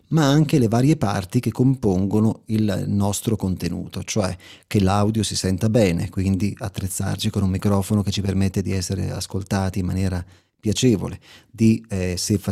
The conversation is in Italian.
ma anche le varie parti che compongono il nostro contenuto, cioè che l'audio si senta bene, quindi attrezzarci con un microfono che ci permette di essere ascoltati in maniera piacevole, di eh, se